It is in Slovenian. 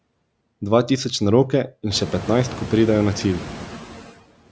Dva tisoč na roke in še petnajst, ko pridejo na cilj.